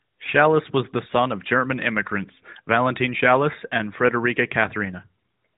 Shallus was the son of German immigrants, Valentine Schallus and Frederica Catherina.